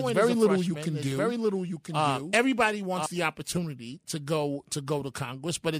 in as a freshman. There's very little you can do. Uh, everybody wants the opportunity to go to go to Congress, but